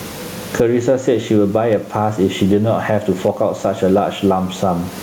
Carissa said she would buy a pass if she did not have to fork out such a large lump sum